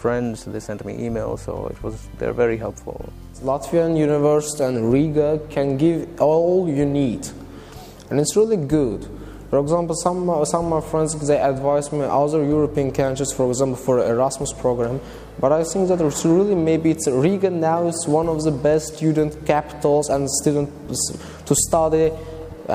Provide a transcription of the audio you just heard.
friends, they sent me emails, so it was, they're very helpful. Latvian University and Riga can give all you need and it's really good. For example, some, some my friends, they advise me other European countries, for example, for Erasmus program. But I think that it's really, maybe it's Riga now is one of the best student capitals and student to study